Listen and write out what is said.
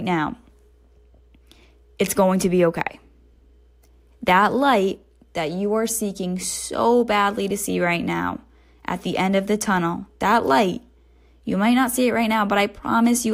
now, it's going to be okay. That light that you are seeking so badly to see right now at the end of the tunnel, that light, you might not see it right now, but I promise you